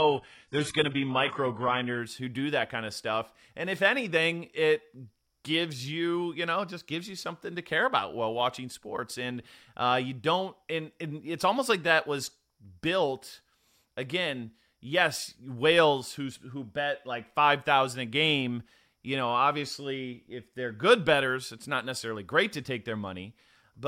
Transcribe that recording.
know there's going to be micro grinders who do that kind of stuff. And if anything, it gives you, you know, just gives you something to care about while watching sports. And uh, you don't, and, and it's almost like that was built again. Yes, whales, who's who bet like five thousand a game, you know, obviously, if they're good betters, it's not necessarily great to take their money,